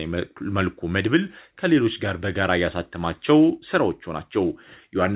መልኩ መድብል ከሌሎች ጋር በጋራ ያሳተማቸው ስራዎቹ ናቸው። ናቸው። ዮሐንስ